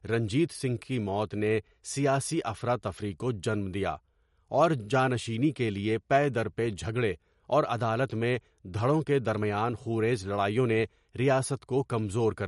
رنجیت سنگھ کی موت نے سیاسی افراتفری کو جنم دیا اور جانشینی کےلۓ پے در پے جھگڑے اور عدالت میں دھڑوں کے درمیان خونریز لڑائیوں نے ریاست کو کمزور کر